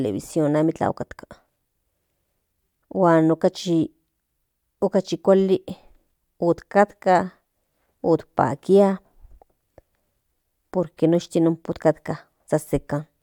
televison amo itlan otkatka huan okachu kuali otkatka otpakia por que noshtin ompa katka sanseka